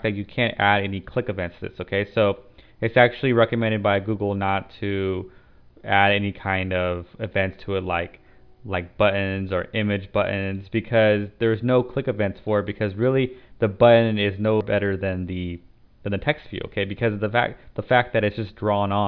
that you can't add any click events to this, okay? So it's actually recommended by Google not to add any kind of events to it like like buttons or image buttons because there's no click events for it because really the button is no better than the than the text view, okay? Because the fact the fact that it's just drawn